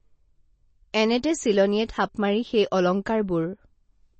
এনেতে চিলনীয়ে থাপ মাৰি সেই অলংকাৰবোৰ